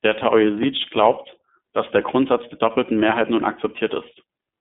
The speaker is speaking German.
Der Taoiseach glaubt, dass der Grundsatz der doppelten Mehrheit nun akzeptiert ist.